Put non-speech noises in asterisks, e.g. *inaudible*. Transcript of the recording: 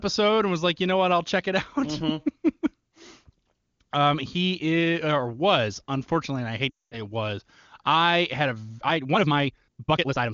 episode and was like, you know what, I'll check it out. Mm-hmm. *laughs* um, he is, or was, unfortunately, and I hate was, I had a I one of my bucket list items